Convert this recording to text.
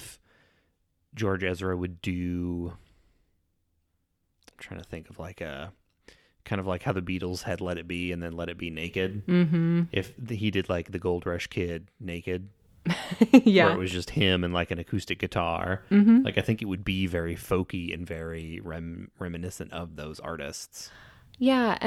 if George Ezra would do, I'm trying to think of like a kind of like how the Beatles had Let It Be and then Let It Be Naked. Mm-hmm. If he did like the Gold Rush Kid naked, yeah, where it was just him and like an acoustic guitar. Mm-hmm. Like I think it would be very folky and very rem- reminiscent of those artists. Yeah,